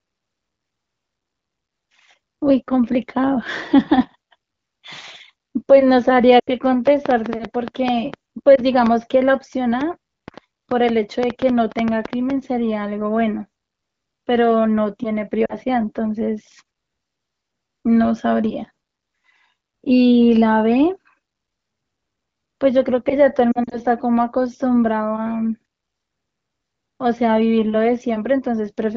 Uy, complicado. Pues no sabría qué contestarte porque, pues digamos que la opción A, por el hecho de que no tenga crimen, sería algo bueno, pero no tiene privacidad, entonces no sabría. Y la B, pues yo creo que ya todo el mundo está como acostumbrado a, o sea, a vivirlo de siempre, entonces